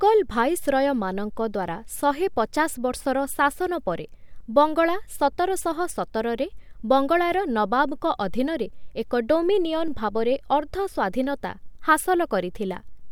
ମୋଗଲ ଭାଇସରୟମାନଙ୍କ ଦ୍ୱାରା ଶହେ ପଚାଶ ବର୍ଷର ଶାସନ ପରେ ବଙ୍ଗଳା ସତର ଶହ ସତରରେ ବଙ୍ଗଳାର ନବାବଙ୍କ ଅଧୀନରେ ଏକ ଡୋମିନିଅନ୍ ଭାବରେ ଅର୍ଦ୍ଧ ସ୍ୱାଧୀନତା ହାସଲ କରିଥିଲା ।